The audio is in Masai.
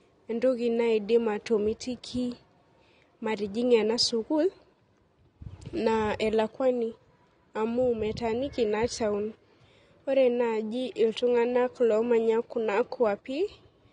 entoki naidim atomitiki matijing'a ena sukuul naa elakuani amu metaaniki naa taon ore naaji iltung'anak lomanya kuna kuapi